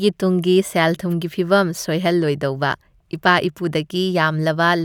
ꯇꯨꯡꯒꯤ ꯁꯦꯜ ꯊꯨꯝꯒꯤ ꯐꯤꯚꯝ ꯁꯣꯏꯍꯜꯂꯣꯏꯗꯧꯕ ꯏꯄꯥ ꯏꯄꯨꯗꯒꯤ ꯌꯥꯝꯂꯕ